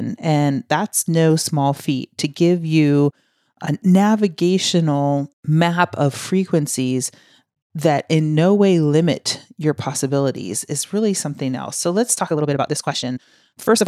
And that's no small feat to give you a navigational map of frequencies that in no way limit your possibilities is really something else. So let's talk a little bit about this question First of